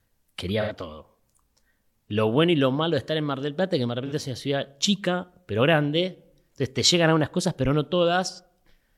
quería todo. Lo bueno y lo malo de estar en Mar del Plata, que me del es una ciudad chica, pero grande, entonces te llegan algunas cosas, pero no todas,